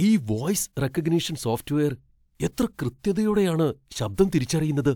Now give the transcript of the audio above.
ഈ voice recognition software എത്ര കൃത്യതയോടെയാണ് ശബ്ദം തിരിച്ചറിയുന്നത്.